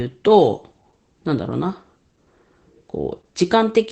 うとなんだろうなこう時間的